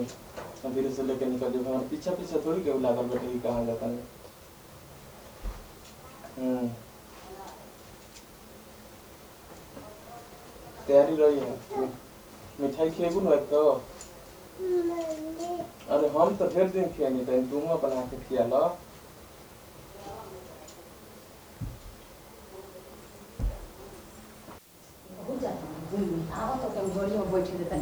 हम धीरे से लेके निकल हाँ, पीछा थोड़ी के लागल कहाँ जाता नहीं हम्म तैयारी रही है मिठाई खिलेबू ना तो अरे हम तो ढेर दिन खियानी तनी तुम बना के खिया ल